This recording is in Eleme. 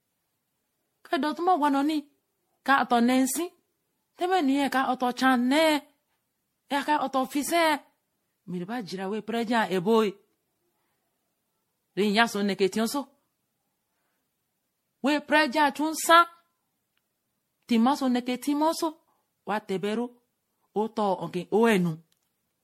kaa doto mogwa nnoni ka ko ne nsi demēe enu ye ka ota cha nne, re ata oto fisēe ami re bai jira ekporeji āa abōo ami nya nsi onēe ke ti oso we ekporeji achūu nsāa timaā nnone kai timmoso atebe ru oto oge ōenu